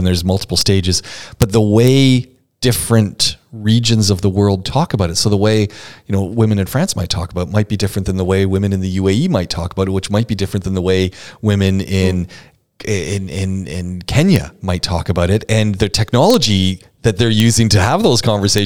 there's multiple stages but the way different regions of the world talk about it. So the way you know women in France might talk about it might be different than the way women in the UAE might talk about it, which might be different than the way women in in in, in Kenya might talk about it, and the technology that they're using to have those conversations